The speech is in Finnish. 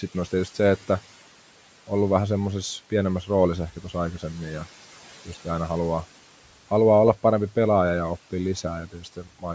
sitten myös tietysti se, että ollut vähän semmoisessa pienemmässä roolissa ehkä tuossa aikaisemmin ja tietysti aina haluaa, haluaa olla parempi pelaaja ja oppia lisää ja tietysti se